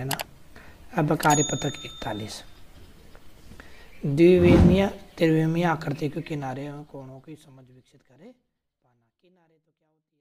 लेना अब कार्य पत्रक इकतालीस द्विवेमीय त्रिवेमीय आकृति के किनारे और कोणों की समझ विकसित करे पाना किनारे तो क्या होती